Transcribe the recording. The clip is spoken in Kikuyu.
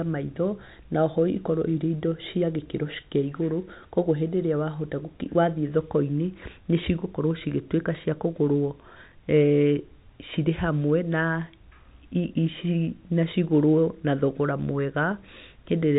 maitho, na oho ikorwo irĩ indo cia gĩkĩro kĩa igũrũ. Koguo hĩndĩ ĩrĩa wathiĩ thoko-inĩ nĩ cigũkorwo cigĩtuĩka cia kũgũrwo cirĩ hamwe, na cigũrwo na thogora mwega hĩndĩ ĩrĩa